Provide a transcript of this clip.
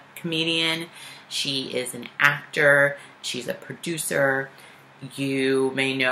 comedian. She is an actor. She's a producer. You may know